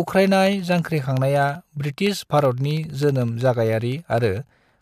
उख्रायनाय जांख्रिखांनाया ब्रिटिस भारतनि जोनोम जायगायारि आरो